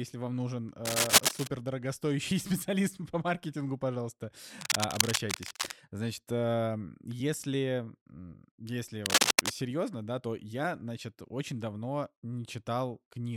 если вам нужен э, супер дорогостоящий специалист по маркетингу, пожалуйста, а, обращайтесь. Значит, эм, если, если вот серьезно, да, то я, значит, очень давно не читал книжек.